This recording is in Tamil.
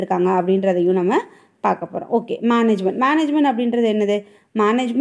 கேட்டிருக்காங்க அப்படின்றதையும் நம்ம பார்க்க போகிறோம் ஓகே மேனேஜ்மெண்ட் மேனேஜ்மெண்ட் அப்படின்றது என்னது மேனேஜ்மெண்ட்